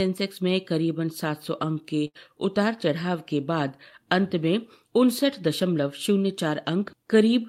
Sensex में करीबन 700 अंक के उतार चढ़ाव के बाद अंत में उनसठ दशमलव शून्य चार अंक करीब